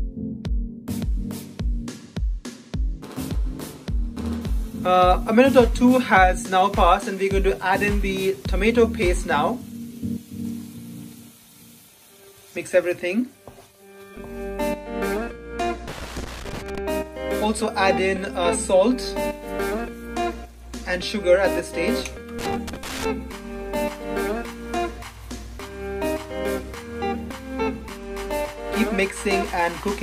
Uh, a minute or two has now passed and we're going to add in the tomato paste now. Mix everything. Also add in uh, salt and sugar at this stage. Keep mixing and